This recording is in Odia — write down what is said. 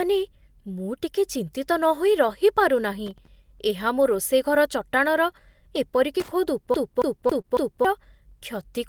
ନେଇ ମୁଁ ଟିକେ ଚିନ୍ତିତ ନହୋଇ ରହିପାରୁ ନାହିଁ , ଏହା ମୋ ରୋଷେଇ ଘର ଚଟାଣର, ଏପରିକି ଖୋଦ୍ ଉପକରଣଟିର କ୍ଷତି